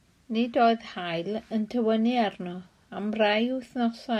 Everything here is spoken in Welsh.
Nid oedd haul yn tywynnu arno am rai wythnosau